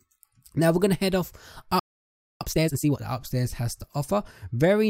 now we're going to head off upstairs and see what the upstairs has to offer very